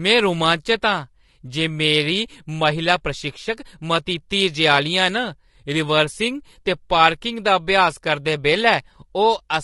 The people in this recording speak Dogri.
में रोमांचत आं जे मेरी महिला प्रशिक्षक मती धीरजै आह्‌लियां न; रिवर्सिंग ते पार्किंग दा अभ्यास करदे बेल्लै ओह्